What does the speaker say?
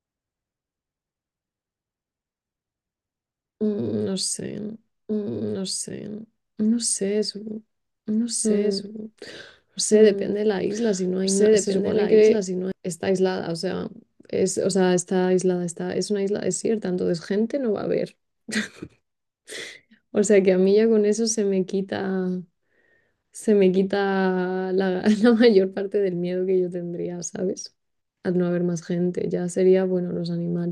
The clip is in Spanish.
mm, no sé, no sé, supo- mm, no sé, depende de la isla, si no hay nada, se supone que está aislada, o sea, es, o sea, está aislada, está, es una isla desierta, entonces gente no va a haber. O sea que a mí ya con eso se me quita, se me quita la, la mayor parte del miedo que yo tendría, ¿sabes? Al no haber más gente, ya sería, bueno, los animales